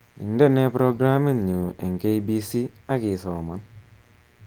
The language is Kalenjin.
Indenee programitnyu eng K.B.C ak isoman